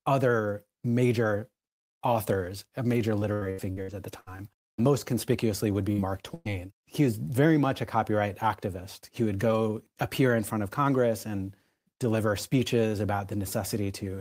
other major authors, uh, major literary figures at the time. Most conspicuously would be Mark Twain. He was very much a copyright activist. He would go appear in front of Congress and deliver speeches about the necessity to